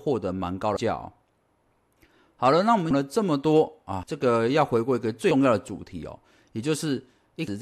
获得蛮高的价。好了，那我们了这么多啊，这个要回归一个最重要的主题哦，也就是。一始